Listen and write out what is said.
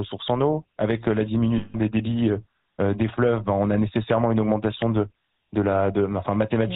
ressource en eau, avec la diminution des débits des fleuves, ben, on a nécessairement une augmentation de, de la, de, enfin mathématiquement